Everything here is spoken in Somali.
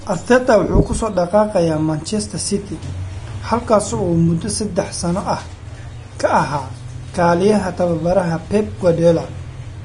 Arteta wuxuu kasoo dhaqaaqayaa Manchester City halkaasoo uu muddo saddex sano ah ka ahaa kaaliyaha tababaraha Pep Guardiola.